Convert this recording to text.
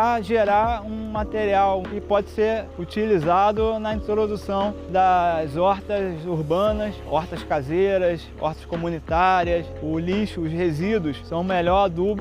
para gerar um material que pode ser utilizado na introdução das hortas urbanas, hortas caseiras, hortas comunitárias. O lixo, os resíduos, são o melhor adubo